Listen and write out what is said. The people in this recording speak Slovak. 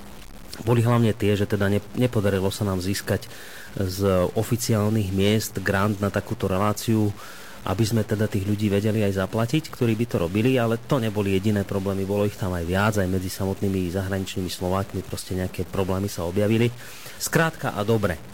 Boli hlavne tie, že teda nepodarilo sa nám získať z oficiálnych miest grant na takúto reláciu aby sme teda tých ľudí vedeli aj zaplatiť, ktorí by to robili, ale to neboli jediné problémy, bolo ich tam aj viac, aj medzi samotnými zahraničnými Slovákmi proste nejaké problémy sa objavili. Skrátka a dobre. E,